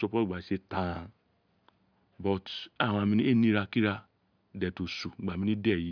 tse taghan éè nemí ée ní iraki ira dé ti asun gbane eyewe